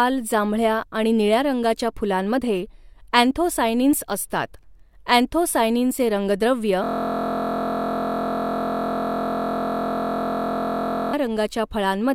जांभळ्या आणि निळ्या रंगाच्या फुलांमध्ये अँथोसायनिन्स असतात अँथोसायनिनचे रंगद्रव्य रंगाच्या फळांमध्ये